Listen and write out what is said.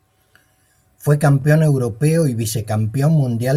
Fue campeón europeo y vicecampeón mundial